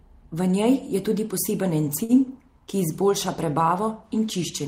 v njej je tudi poseben encim, ki izboljša prebavo in čiščenje.